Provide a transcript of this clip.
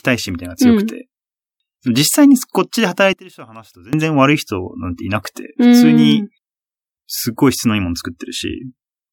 対心みたいなのが強くて、うん、実際にこっちで働いてる人を話すと全然悪い人なんていなくて、普通にすっごい質のいいもの作ってるし、